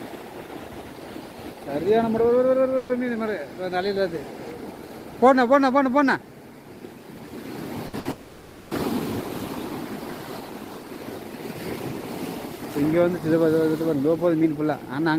சரியான முறை இது மாதிரி நல்ல அது போண்ண போண்ண போண்ண இங்கே வந்து இது பாருங்க இங்கே போகுது மீன் ஃபுல்லாக ஆனால்